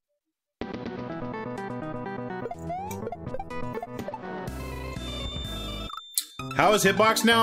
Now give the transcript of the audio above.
his hitbox now.